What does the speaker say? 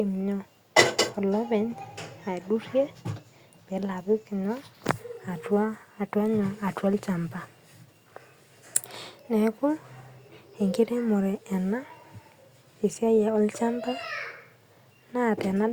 kidim olopeny aidurie pelo apik atua olchamba neaku enkiremore ena esiai olchamba na enadol